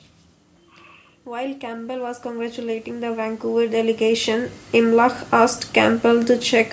While Campbell was congratulating the Vancouver delegation, Imlach asked Campbell to check